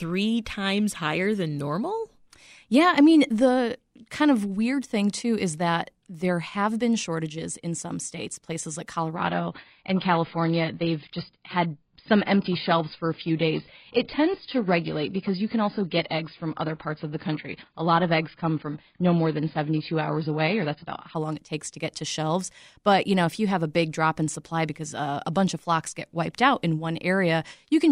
three times higher than normal? Yeah, I mean, the kind of weird thing too is that there have been shortages in some states, places like Colorado and California. They've just had some empty shelves for a few days. It tends to regulate because you can also get eggs from other parts of the country. A lot of eggs come from no more than 72 hours away, or that's about how long it takes to get to shelves. But, you know, if you have a big drop in supply because uh, a bunch of flocks get wiped out in one area, you can